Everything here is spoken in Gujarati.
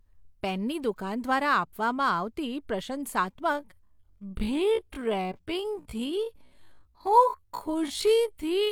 પેનની દુકાન દ્વારા આપવામાં આવતી પ્રશંસાત્મક ભેટ રેપિંગથી હું ખુશીથી